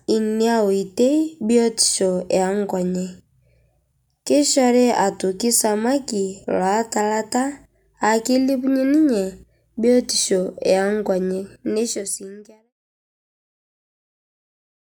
enia ootei biotisho e nkonyek. Keishorii aitokii samaki loataa laata aa kelebunyee ninyee biotisho e nkonyek. Neishoo sii nkerai nkonyek sidain.